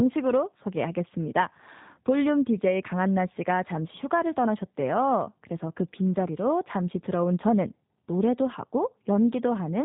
정식으로 소개하겠습니다. 볼륨 DJ 강한나 씨가 잠시 휴가를 떠나셨대요. 그래서 그 빈자리로 잠시 들어온 저는 노래도 하고 연기도 하는